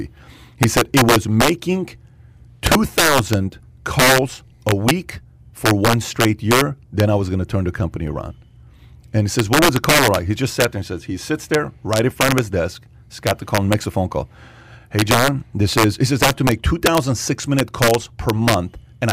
He said it was making 2,000 calls a week for one straight year. Then I was going to turn the company around. And he says, What was the caller like? He just sat there and says, He sits there right in front of his desk. He's got the call and makes a phone call. Hey, John, this is, he says, I have to make 2,000 six minute calls per month and